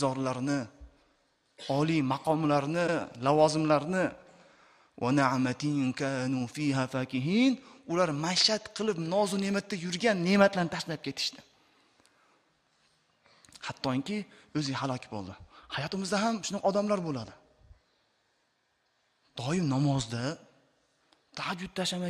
ekinzorlarni oliy maqomlarni lavozimlarni va na'matin kanu fiha fakihin ular mashat qilib nozu ne'matda yurgan ne'matlarni tashlab ketishdi hattoki o'zi halok bo'ldi hayotimizda ham shunaqa odamlar bo'ladi doim namozda tahajjud tashlamagan